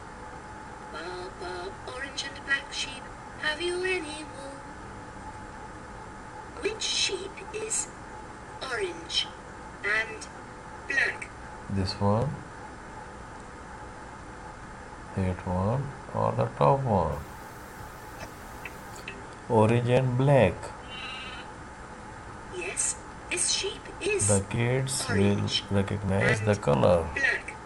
love you anymore. Which sheep is orange and black? This one, that one, or the top one? Orange and black. Yes, this sheep is. The kids orange will recognize the color. Black.